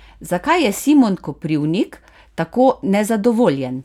Zakaj je Simon Koprivnik tako nezadovoljen?